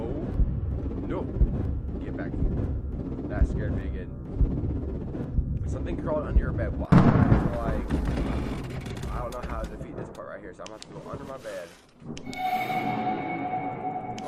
Nope. Get back. That scared me again. Something crawled under your bed. Why? Like. I'm about to go under my bed.